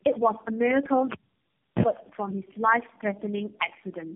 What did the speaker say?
it was a miracle from his life threatening accident